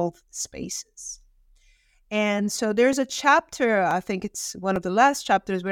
spaces. And so there's a chapter, I think it's one of the last chapters, where